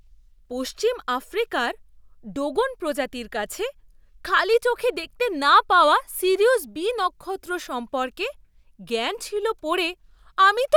পশ্চিম আফ্রিকার ডোগন প্রজাতির কাছে খালি চোখে দেখতে না পাওয়া সিরিয়ুস বি নক্ষত্র সম্পর্কে জ্ঞান ছিল পড়ে আমি